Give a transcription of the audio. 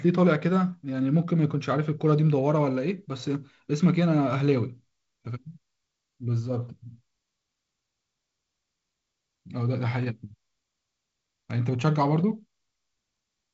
طالع كده يعني ممكن ما يكونش عارف الكوره دي مدوره ولا ايه بس اسمك ايه انا اهلاوي بالظبط اه ده ده حقيقة يعني انت بتشجع برضو؟